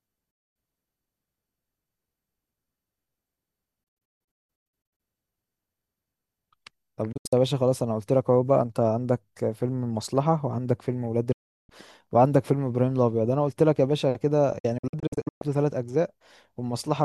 طب بص يا باشا خلاص انا قلت لك اهو بقى انت عندك فيلم المصلحة وعندك فيلم ولاد وعندك فيلم ابراهيم الابيض انا قلت لك يا باشا كده يعني ولاد رزق لوحده ثلاث اجزاء والمصلحة